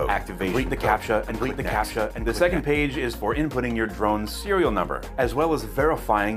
activation code. Complete the CAPTCHA and click Next. The second page is for inputting your drone's serial number, as well as verifying